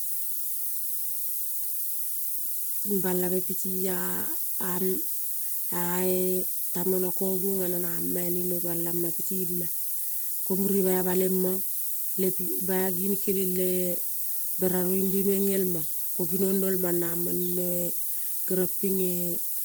tamono konona nama nino balama. Ko mure bai balemon le pi bai gini beraroi be men elmon. Ko ginon nolmon namon